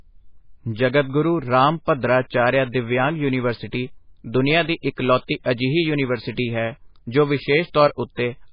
ਜਗਦਗੁਰੂ Rambhadracharya Divyang university ਦੁਨੀਆ ਦੀ ਇਕਲੌਤੀ ਅਜਿਹੀ ਯੂਨੀਵਰਸਿਟੀ ਹੈ, ਜੋ ਵਿਸ਼ੇਸ਼ ਤੌਰ ਉੱਤੇ